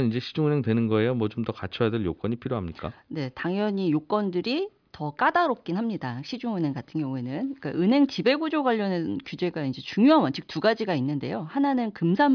이제 시중은행 되는 거예요? 뭐 좀 더 갖춰야 될 요건이 필요합니까? 네, 당연히 요건들이 더 까다롭긴 합니다. 시중은행 같은 경우에는 그러니까 은행 지배구조 관련 규제가 이제 중요한 원칙 두 가지가 있는데요. 하나는